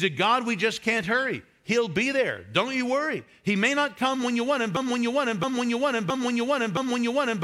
a God we just can't hurry. He'll be there. Don't you worry. He may not come when you want him, but